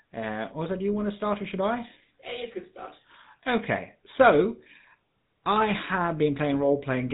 Uh, do you want to start or should I? Yeah, you could start. Okay, so I have been playing role playing